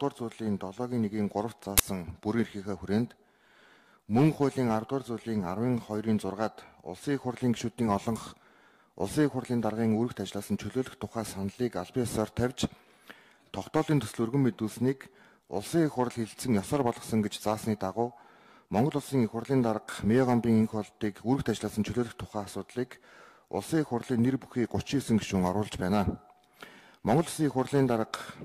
зүйлийн 7-гийн 1-ийн 3-т заасан бүрэн эрхийнхээ хүрээнд мөн хуулийн 10 дугаар зүйлийн 12-ийн 6-ад Улсын их хурлын гишүүдийн олонх Улсын их хурлын даргын үүрэгт ажилласан чөлөөлөх тухай саналыг аль биесээр тавьж тогтоолын төсөл өргөн мэдүүлсэнийг Улсын их хурл хилцэн ёсоор болгосон гэж заасны дагуу Монгол Улсын их хурлын дарга Мегамбын инх болтыг үүрэгт ажилласан чөлөөлөх тухай асуудлыг улсын их хурлын нэр бүхий 39 гишүүн оруулж байна. Монгол улсын их хурлын дарга